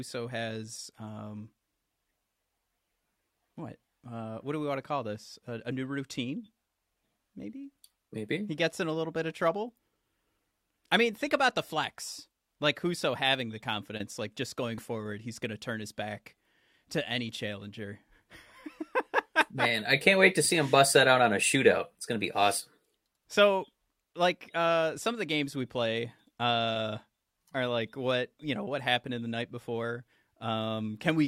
Husso has um, what? Uh, what do we want to call this? A, a, new routine, maybe. Maybe he gets in a little bit of trouble. I mean, think about the flex. Like Husso having the confidence, like just going forward, he's going to turn his back to any challenger. Man, I can't wait to see him bust that out on a shootout. It's going to be awesome. So, like uh, some of the games we play, uh or like what you know what happened in the night before um, can we